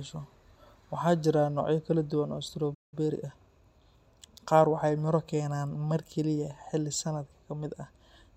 Waxaa jira noocyo kala duwan oo stowberi ah. Qaar waxay miro keenaan mar keliya xilli sanadka ka mid ah,